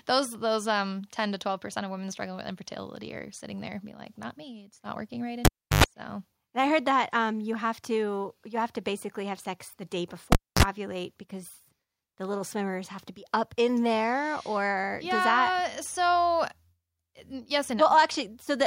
those those um ten to twelve percent of women struggling with infertility are sitting there and be like, not me. It's not working right in So. And I heard that um, you have to you have to basically have sex the day before ovulate because the little swimmers have to be up in there, or yeah, does that? So yes and no. Well, actually, so the,